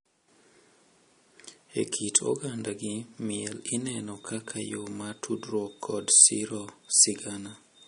E kit oganda gi, miel ineno kaka yo mar tudruok kod siro sigana,